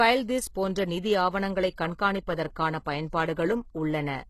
FileThis போன்ற நிதி ஆவணங்களைக் கண்காணிப்பதற்கான பயன்பாடுகளும் உள்ளன.